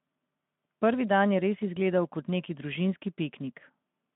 Prvi dan je res izgledal kot neki družinski piknik.